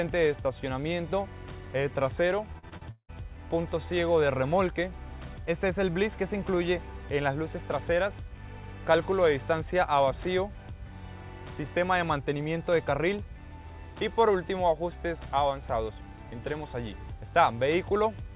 de estacionamiento, eh, trasero, punto ciego de remolque. Este es el blitz que se incluye en las luces traseras, cálculo de distancia a vacío, sistema de mantenimiento de carril y por último ajustes avanzados. Entremos allí. Está vehículo,